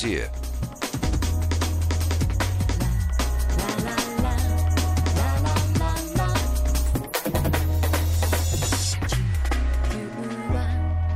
ear.